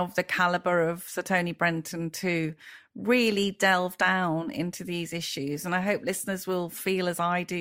of the caliber of Sir Tony Brenton to really delve down into these issues. And I hope listeners will feel as I do